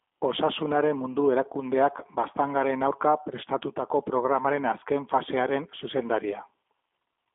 Osasunaren Mundu Erakundeak baztangaren aurka prestatutako programaren azken fasearen zuzendaria.